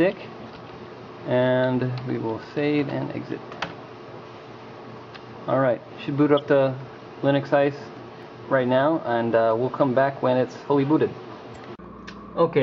stick and we will save and exit. Alright, should boot up the Linux ICE right now and uh, we'll come back when it's fully booted. Okay,